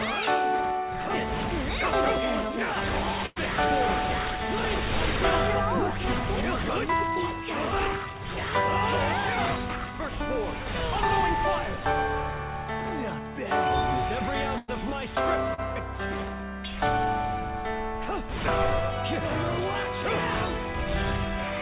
First forward, going fire! Not bad. Use every ounce of my strength.